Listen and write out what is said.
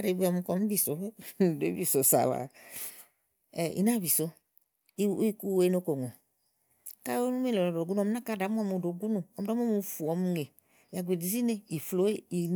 káɖèe bi ɔm kɔɔ̀m bìso sà maa ì nàa bìso ihuiku wèe no kòŋó. Kà ámènù èle ɖòo gùnù, ɔm náka ì ɖá mu ni ù ɖo gúnù, ìɖá mumu ùfù ɔn